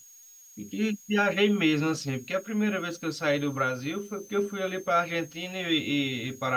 E que viajei mesmo, assim, porque a primeira vez que eu saí do Brasil foi porque eu fui ali para Argentina e, e- e